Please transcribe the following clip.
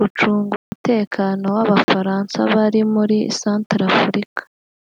gucunga umutekano w’Abafaransa bari muri Centrafrique